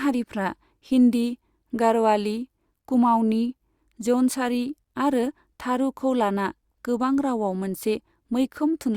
हारिफ्रा हिन्दी, गढ़वाली, कुमाऊनी, जौनसारी आरो थारूखौ लाना गोबां रावआव मोनसे मैखोम